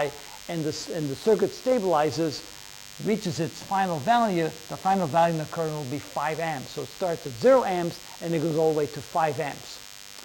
and, the and the circuit stabilizes, reaches its final value, the final value in the current will be 5 amps. So it starts at 0 amps and it goes all the way to 5 amps.